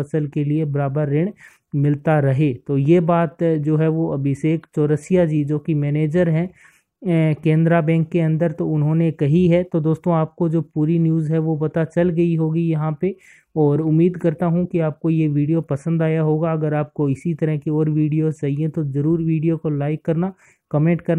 फसल के लिए बराबर ऋण मिलता रहे तो ये बात जो है वो अभिषेक चौरसिया जी जो कि मैनेजर हैं केंद्रा बैंक के अंदर तो उन्होंने कही है तो दोस्तों आपको जो पूरी न्यूज़ है वो पता चल गई होगी यहाँ पे और उम्मीद करता हूँ कि आपको ये वीडियो पसंद आया होगा अगर आपको इसी तरह की और वीडियो चाहिए तो ज़रूर वीडियो को लाइक करना कमेंट करना